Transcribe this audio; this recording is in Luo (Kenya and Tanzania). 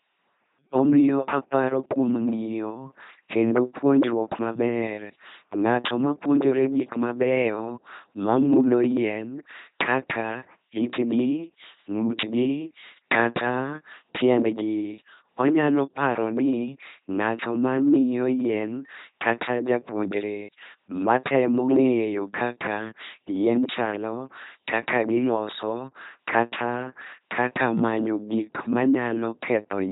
Omiyo aparo kuom ng'iyo kendo puonjruok maber. Ng'ato mapuonjore gik mabeyo mamulo yien kaka itgi, ng'utgi kata tiendgi. Onyalo paro ni ng'ato mang'iyo yien kata japuonjre matemo ng'eyo kaka yien chalo kaka giloso kata kaka manyo gik manyalo ketho